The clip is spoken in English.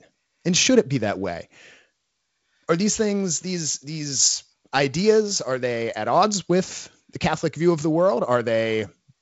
And should it be that way? Are these things, these these ideas, are they at odds with the Catholic view of the world? Are they